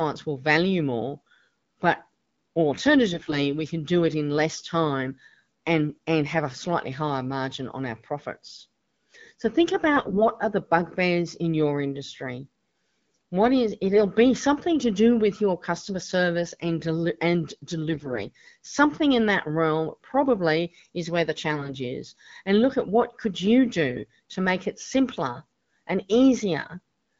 clients will value more. But alternatively, we can do it in less time and, and have a slightly higher margin on our profits. So think about what are the bugbears in your industry what is it'll be something to do with your customer service and and delivery something in that realm probably is where the challenge is and look at what could you do to make it simpler and easier